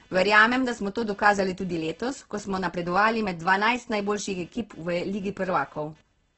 Verjamem, da smo to dokazali tudi letos, ko smo napredovali med dvanajst najboljših ekip v ligi prvakov.